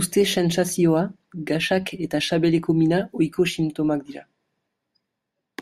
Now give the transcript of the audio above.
Puzte-sentsazioa, gasak eta sabeleko mina ohiko sintomak dira.